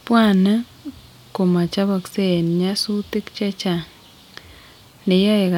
Bwanek ko machabksei en nyasutik chechang, neyae